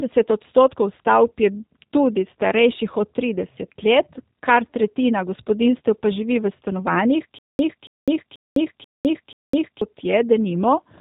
odstotkov stavb je tudi starejših od trideset let, kar tretjina gospodinjstev pa živi v stanovanjih, kot je, denimo,